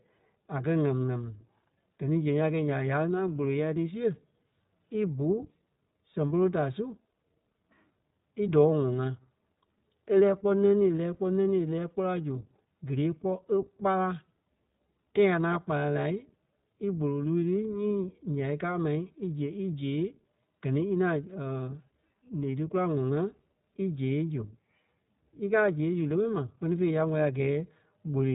a kɛ̀ ŋami-ŋami. Gɛ ni zɛŋ a kɛi nya ɓa, ya lí ŋaŋ kpolo ya ti siɣe í bú sɛŋ polo da su í dɔɔ ŋɔŋ ŋa e lɛ́ɛ kpɔ́ nɛŋ nii e lɛ́ɛ kpɔ́ nɛŋ nii í lɛ́ɛ kpɔ́ la zu gélee kpɔ́ e kpala. Tai a ŋaŋ kpala lai í kpolo luii ti nyii ǹyai káa ma í ziɣe ízee gɛ ni í ŋaŋ ǹeɣii ti kula ŋɔŋ ŋa ízee zu. Í káa zee zu lé mɛni ma kpɛ́ni fêi ya wɛ́lii a gɛɛ kpolo